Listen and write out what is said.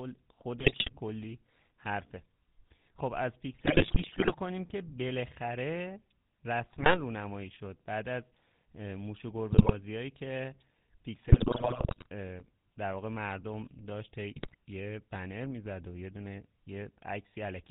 خودش کلی حرفه خب از پیکسل 6 شروع کنیم که بالاخره رسما رونمایی شد بعد از موش و گربه بازیایی که پیکسل با در واقع مردم داشت یه بنر میزد و یه دونه یه عکسی علکی